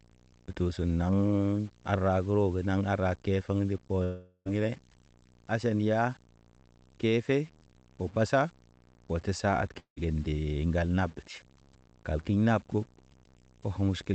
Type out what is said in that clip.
tu sun naŋ a ra ge rog daŋ a ra kefen de kɔl. gene aʃan ya kefe o pasa. O te sa atke dege nde ŋgal naptʃ. Kalkiŋ nap ko oho miʃ